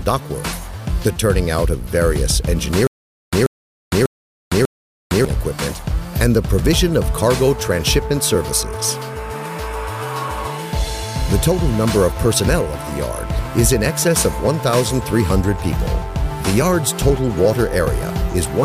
dock work, the turning out of various engineering equipment, and the provision of cargo transshipment services. The total number of personnel of the yard is in excess of 1,300 people. The yard's total water area is